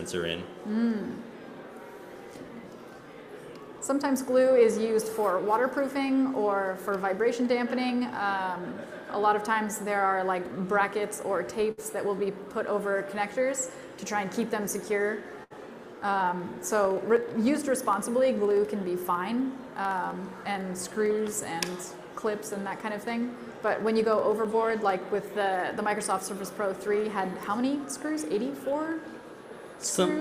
sensor in. Mm. Sometimes glue is used for waterproofing or for vibration dampening. Um, a lot of times there are like brackets or tapes that will be put over connectors to try and keep them secure. Um, so re used responsibly, glue can be fine, um, and screws and clips and that kind of thing. But when you go overboard, like with the, the Microsoft Surface Pro 3 had how many screws? 84 some